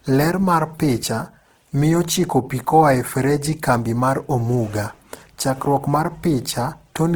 Ler mar picha, Miyo chiko pii koa e ferejie kambi mar Omuga. Chakruok mar picha, Tommy